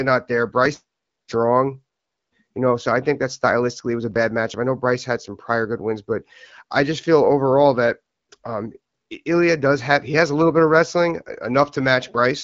not there. Bryce strong, you know, so I think that stylistically was a bad matchup. I know Bryce had some prior good wins, but I just feel overall that um, Ilya does have he has a little bit of wrestling enough to match Bryce,